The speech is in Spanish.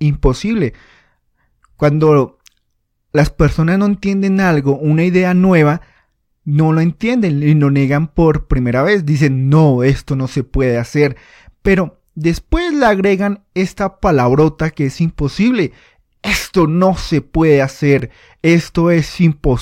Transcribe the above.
imposible. Cuando las personas no entienden algo, una idea nueva, no lo entienden y lo negan por primera vez. Dicen, no, esto no se puede hacer. Pero después le agregan esta palabrota que es imposible. Esto no se puede hacer, esto es